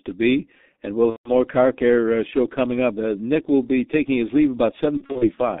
to be. And we'll more car care uh, show coming up. Uh, Nick will be taking his leave about 7:45.